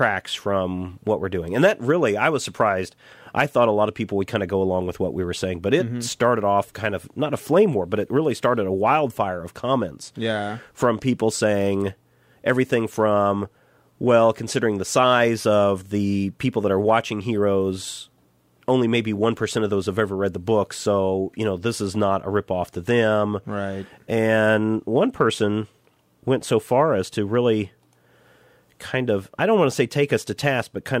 detracts from what we're doing. And that really, I was surprised I thought a lot of people would kind of go along with what we were saying, but it mm-hmm. started off kind of not a flame war, but it really started a wildfire of comments. Yeah. From people saying everything from, well, considering the size of the people that are watching Heroes, only maybe 1% of those have ever read the book, so, you know, this is not a ripoff to them. Right. And one person went so far as to really kind of I don't want to say take us to task, but kind